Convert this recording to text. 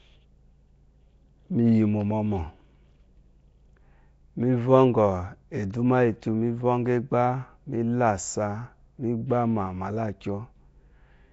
míyì mómómó mi vɔ ngɔ ɛdù má ìyí tú mí vɔgɔ ɛgbá mìlá sá mì gbámá màlákyò